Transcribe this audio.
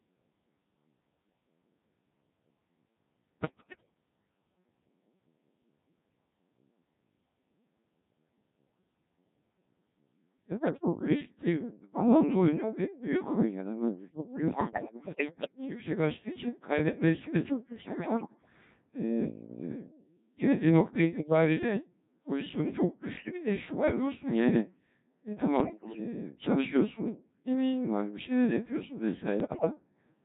Ya tabii çok riskli bir alanda oynuyor ve büyük oynuyor da, ama çok büyük oynuyor yani elini yüksek açtığı için kaybetme riski de çok yüksek ama Ee, geldiği nokta itibariyle pozisyonu çok güçlü. Bir de şu var dostum yani e, tamam e, çalışıyorsun, emeğin var, bir şeyler yapıyorsun vesaire ama